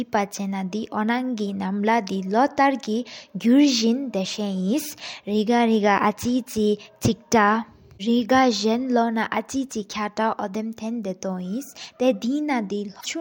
ཟི་པ་ཆེ་ན་དི་ཨོ་ན་གི་ནམ་ལ་དི་ལོ་ཐར་གི། གུར་ཟེན་དེ་ས་ཨིན་རེ་ག་རེ་ག་ཨ་ཅིག་ཆི། རེ་ག་ཟེན་ལོ་ན་ཨ་ཅིག་ཆི་ཁ་ཡ། ཨོ་དེམ་ཐེན་ད་ཏོ་ཨིནས། ཐེ་སྡེ་ན་དེ་ལོ་ཆུག་ན་ཡེ་ཁེན།